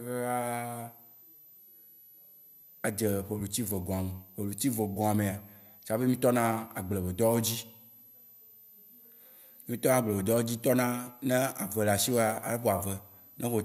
adze ƒe ɣleti vegɔa me. Ƒe ɣleti vegɔa mea, tsaƒe mí tɔ na agble be dɔwo dzi. Mí tɔ na agble be dɔwo dzi tɔna- ne ave le ashi wòa, aƒo ave. Ne hota